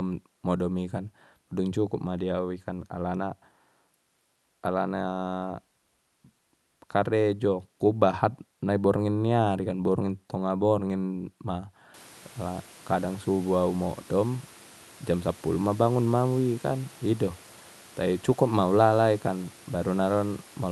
modom i kan dung cukup ma dia au i kan alana alana karejo ku bahat na i borngin ni ari kan borngin tonga borngin ma kadang subuh au modom jam sapulu ma bangun maui kan ido tai cukup ma ulalai kan baru naron